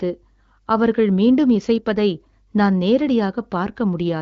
அவர்கள் மீண்டும் இசைப்பதை நான் நேரடியாகப் பார்க்க முடியாது.